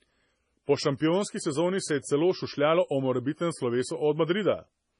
Po šampionski sezoni se je celo šušljalo o morebitnem slovesu od Madrida.